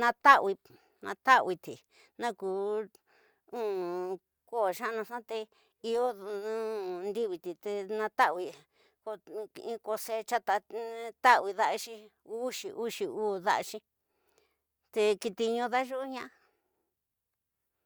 na ta'awiti naku ni koo nxaní te iyo ndawi ti te natawisi ko in kostiya, tanawi daraxi, uki, uxi uú da'axi te kiti ñu dayu'uña